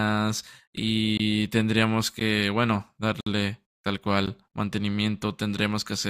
y tendríamos que, bueno, darle tal cual mantenimiento, tendríamos que hacer